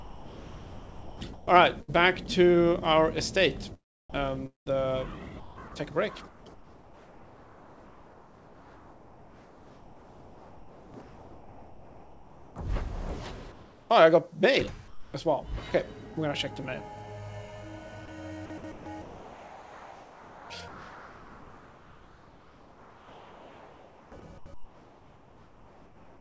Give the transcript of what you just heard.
Alright, back to our estate and uh, take a break. Oh, I got mail as well. Okay, we're gonna check the mail.